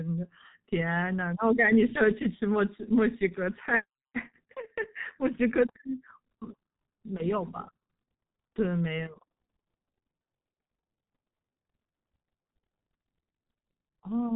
的，天呐，那我感觉你适合去吃墨吃墨西哥菜，没有吧？对，没有。哦，